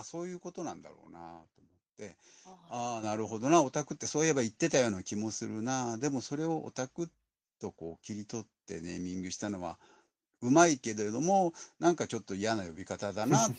あそういうことなんだろうなと思ってああなるほどなオタクってそういえば言ってたような気もするなでもそれをオタクとこう切り取ってネーミングしたのはうまいけれどもなんかちょっと嫌な呼び方だな